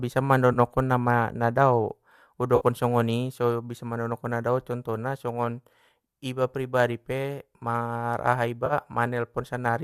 bisa mandonokkon na ma- na dao, udokon songoni so bisa mandonokkon nadao contohna songon iba pribadi pe, mar aha iba manelpon sannari